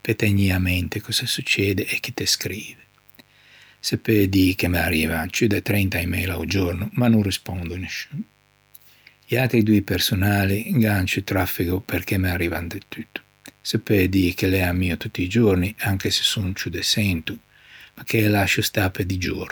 pe tegnî à mente cöse succede e chi te scrive. Se peu dî che m'arrivan ciù de trenta email a-o giorno ma no rispondo a nisciun. I atri doî personali gh'an ciù traffego perché m'arriva de tutto. Se peu dî che i ammio tutti i giorni anche se son ciù de çento ma che e lascio stâ pe di giorni.